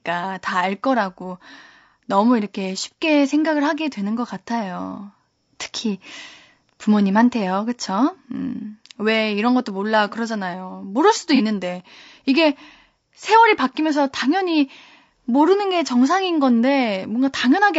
다 알 거라고 너무 이렇게 쉽게 생각을 하게 되는 것 같아요. 특히 부모님한테요. 그쵸? 음, 왜 이런 것도 몰라 그러잖아요. 모를 수도 있는데 이게 세월이 바뀌면서 당연히 모르는 게 정상인 건데 뭔가 당연하게